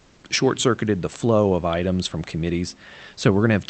short circuited the flow of items from committees. So we're going to have